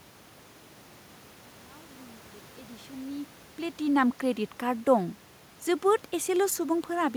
आं मिथियामोन दि नोंनाव लिमिटेड एडिशननि प्लेटिनाम क्रेडिट कार्ड दं। जोबोद एसेल' सुबुंफोरा